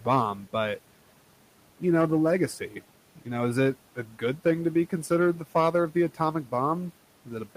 bomb. But, you know, the legacy. You know, is it a good thing to be considered the father of the atomic bomb? Is it a